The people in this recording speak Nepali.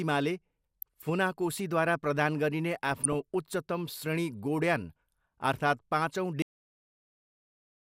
ओसिमाले, फुनाकोसीद्वारा प्रदान गरिने आफ्नो उच्चतम श्रेणी गोड्यान अर्थात् पाँचौँ